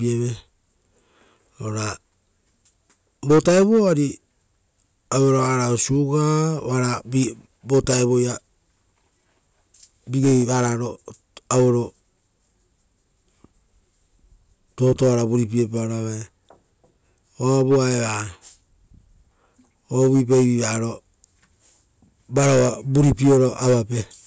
vuripieve ora, vo vutao ari aueroa varao aioro, oara vigei varoro totoara vuripiepaoro avapae, oavua eva oa uvuipai vivaro varaua vuripieoro avapere,